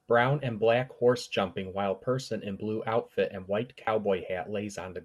Brown and black horse jumping while person in blue outfit and white cowboy hat lays on the